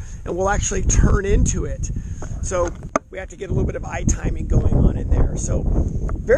and we'll actually turn into it. So we have to get a little bit of eye timing going on in there. So very